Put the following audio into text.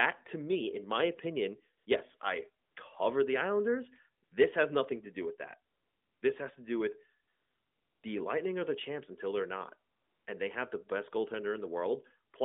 that, to me, in my opinion, yes, I cover the Islanders. This has nothing to do with that. This has to do with the Lightning are the champs until they're not. And they have the best goaltender in the world, plus